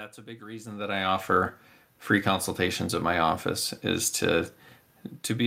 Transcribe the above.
that's a big reason that i offer free consultations at my office is to to be